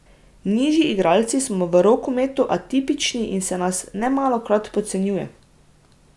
Nižji igralci smo v rokometu atipični in se nas nemalokrat podcenjuje.